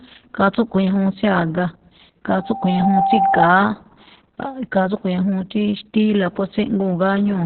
khaa tsúꞌkho̱ ñajuun tsí a̱ga, khaa tsúꞌkho̱ ñajuun tsí ga̱á, khaa tsúꞌkhue̱ ñajuun tsí xtíla̱ pues, tsíꞌgúu̱n gáñúu̱